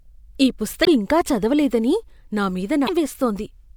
ఈ పుస్తకాన్ని ఇంకా చదవలేదని నా మీద వేస్తోంది.